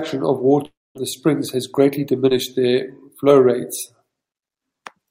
of water the springs has greatly diminished their flow rates.